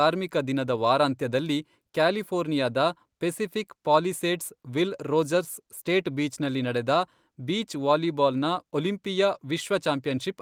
ಕಾರ್ಮಿಕ ದಿನದ ವಾರಾಂತ್ಯದಲ್ಲಿ ಕ್ಯಾಲಿಫೋರ್ನಿಯಾದ Pacific Palisades Will Rogers State Beach ನಲ್ಲಿ ನಡೆದ ಬೀಚ್ ವಾಲಿಬಾಲ್ ನ ಒಲಿಂಪಿಯಾ ವಿಶ್ವ ಚಾಂಪಿಯನ್ಶಿಪ್